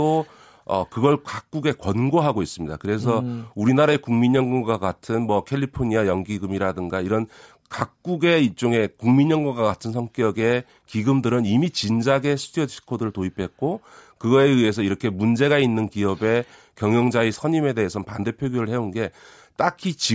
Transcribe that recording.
또 어, 그걸 각국에 권고하고 있습니다. 그래서 음. 우리나라의 국민연금과 같은 뭐 캘리포니아 연기금이라든가 이런 각국의 일종의 국민연금과 같은 성격의 기금들은 이미 진작에 스튜어디십 코드를 도입했고 그거에 의해서 이렇게 문제가 있는 기업의 경영자의 선임에 대해서는 반대 표결을 해온 게 딱히